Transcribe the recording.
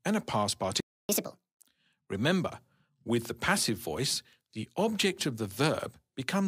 and a past participle. Remember, with the passive voice, the object of the verb becomes